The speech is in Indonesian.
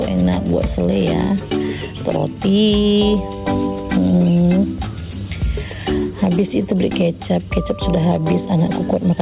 enak buat sele ya roti hmm. habis itu beli kecap kecap sudah habis anakku kuat makan